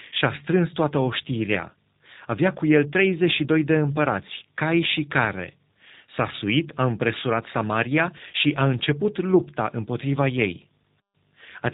și-a strâns toată oștirea. Avea cu el 32 de împărați, cai și care. S-a suit, a împresurat Samaria și a început lupta împotriva ei. A